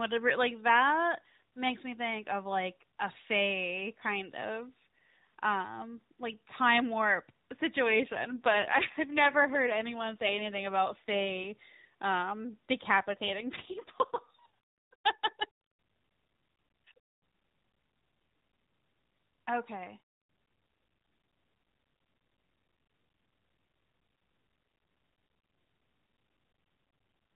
whatever, like that makes me think of like a fae kind of um like time warp situation. But I've never heard anyone say anything about fae um decapitating people. Okay.